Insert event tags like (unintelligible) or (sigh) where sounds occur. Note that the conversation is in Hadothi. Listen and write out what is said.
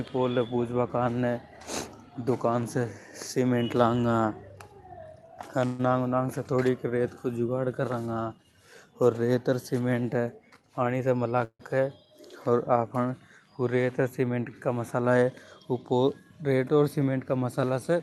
(unintelligible) अनंग उनंग से रेत को जुगाड करांगा। ओर रेत सीमेंट ये मला के (unintelligible) ऊ रेत और सीमेंट का मसाला से